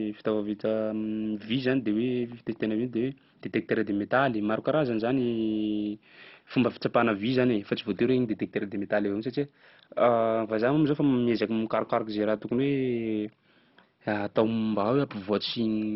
fitao vita am'vy zany de hoe fitestena vy de hoe détecteur de metaly. Maro karazany zany fomba fitsapana vy zany e, fa tsy voatery hoe igny détecteur de métal igny avao satsia vazaha moa am'zao fa miezaky mikarokaroky zay raha tokony hoe hatao mba hoe hampivoatsy gny